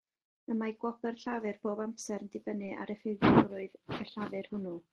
Y mae gwobr llafur bob amser yn dibynnu ar effeithiolrwydd y llafur hwnnw.